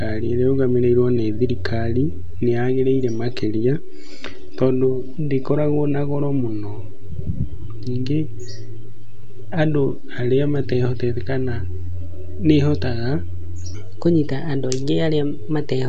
ĩrĩa ĩrũgamĩrĩirwo nĩ thirikari nĩ yagĩrĩire makĩria, tondũ ndĩkoragwo na goro mũno. Ningĩ andũ arĩa matehotete kana nĩ ĩhotaga kũnyita andũ aingĩ arĩa